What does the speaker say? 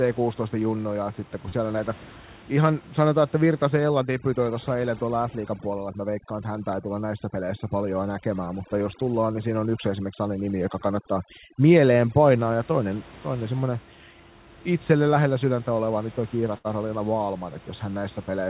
T16 junnoja, että sitten kun siellä näitä ihan sanotaan, että Virtasen Ella debytoi tuossa eilen tuolla F-liikan puolella, että mä veikkaan, että häntä ei tulla näissä peleissä paljon näkemään, mutta jos tullaan, niin siinä on yksi esimerkiksi Sanin nimi, joka kannattaa mieleen painaa, ja toinen, toinen semmoinen itselle lähellä sydäntä oleva, niin toi Kiira Karolina Vaalman, että jos hän näissä peleissä